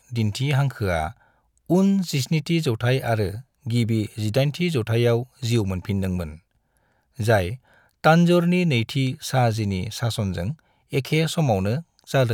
दिन्थि हांखोआ उन 17थि जौथाइ आरो गिबि 18थि जौथाइयाव जिउ मोनफिनदोंमोन, जाय तांजौरनि नैथि शाहजीनि सासनजों एखै समावनो